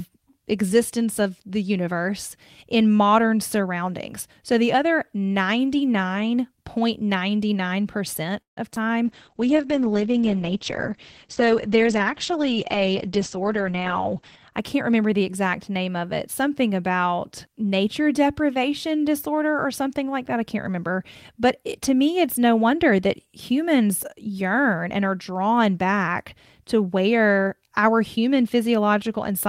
existence of the universe in modern surroundings. So the other 99.99% of time, we have been living in nature. So there's actually a disorder now I can't remember the exact name of it, something about nature deprivation disorder or something like that. I can't remember. But it, to me, it's no wonder that humans yearn and are drawn back to where our human physiological and